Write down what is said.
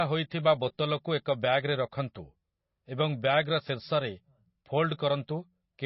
ଧୁଆହୋଇଥିବା ବୋତଲକୁ ଏକ ବ୍ୟାଗରେ ରଖନ୍ତୁ ଏବଂ ବ୍ୟାଗର ଶୀର୍ଷରେ ଫୋଲ୍ଡ କରନ୍ତୁ